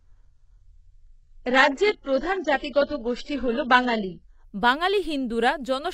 রাজ্যের প্রধান জাতিগত গোষ্ঠী হল বাঙালি, বাঙালি হিন্দুরা